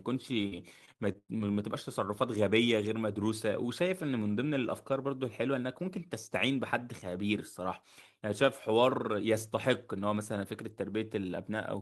يكونش ما, ت- ما تبقاش تصرفات غبية غير مدروسة وشايف ان من ضمن الافكار برضو الحلوة انك ممكن تستعين بحد خبير الصراحة يعني شايف حوار يستحق ان هو مثلا فكرة تربية الابناء او